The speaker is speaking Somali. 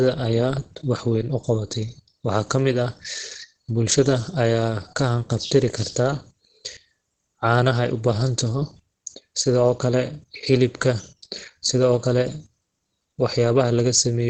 ayaad wax weyn u qawatay ,waxaa kamid ah bulshada ayaad ka han qab tiri kartaa caanaha ay u baahan taho ,sidoo kale hilibka ,sidoo kale waxyaabaha laga sameeyo